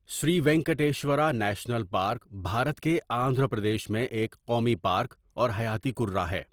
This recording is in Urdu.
سری وینکٹیشورا نیشنل پارک بھارت کے آندھرا پردیش میں ایک قومی پارک اور حَياتی کُرّہ ہے۔